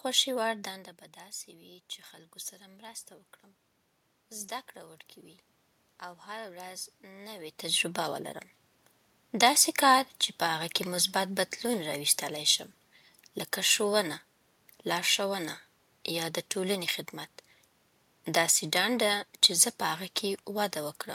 خوښې وړ دنده به داسې وي چې خلکو سره مرسته وکړم، زده کړه وړکی وي، او هره ورځ نوې تجربه ولرم. داسې کار چې په عغه کی مثبت بدلون راوستلی شم – لکه ښوونه، لارښوونه، یا د ټولنې خدمت. داسې دنده چې زه په عغه کی وده وکړم